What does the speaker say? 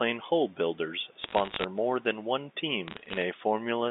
hull builders sponsor more than one team in a formula